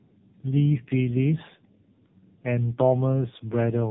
Li Phyllis and Thomas Braddell